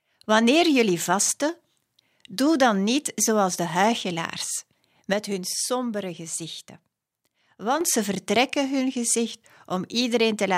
Wanneer jullie vasten, doe dan niet zoals de huichelaars, met hun sombere gezichten. Want ze vertrekken hun gezicht om iedereen te